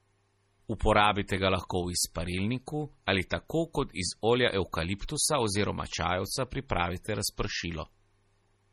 Uporabite ga lahko v izparilniku ali tako kot iz olja evkaliptusa oziroma čajevca pripravite razpršilo.